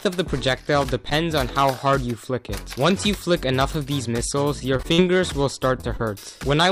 of the projectile depends on how hard you flick it. Once you flick enough of these missiles, your fingers will start to hurt. When I